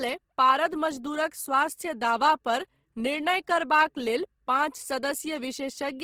पारद मजदूरक स्वास्थ्य दावा पर निर्णय करबाक लेल पाँच सदस्यीय विशेषज्ञ